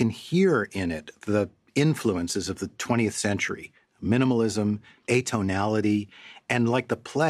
can hear in it the influences of the 20th century minimalism, atonality, and like the play,